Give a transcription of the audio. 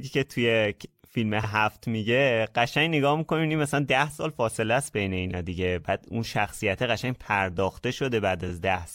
که توی فیلم هفت میگه قشنگ نگاه میکنیم مثلا ده سال فاصله است بین اینا دیگه بعد اون شخصیت قشنگ پرداخته شده بعد از ده